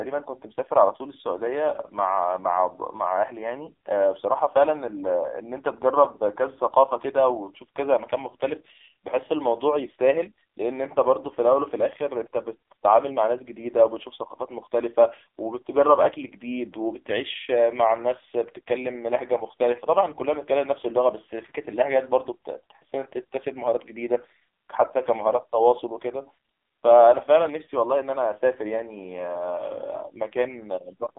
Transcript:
كنت مسافر على طول السعوديه مع مع مع اهلي يعني آه، بصراحه فعلا ال- ان انت تجرب كذا ثقافه كده وتشوف كذا مكان مختلف بحس الموضوع يستاهل لان انت برضو في الاول وفي الاخر انت بتتعامل مع ناس جديده وبتشوف ثقافات مختلفه وبتجرب اكل جديد وبتعيش مع ناس بتتكلم لهجه مختلفه طبعا كلنا بنتكلم نفس اللغه بس فكره اللهجه برضو بت- بتحس ان انت تكتسب مهارات جديده حتى كمهارات تواصل وكده فانا فعلا نفسي والله ان انا اسافر يعني آه، مكان بره